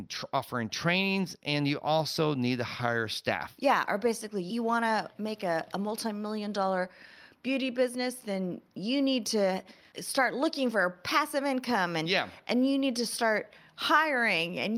tr- offering trainings and you also need to hire staff yeah or basically you want to make a, a multi-million dollar beauty business, then you need to start looking for passive income and yeah. and you need to start hiring and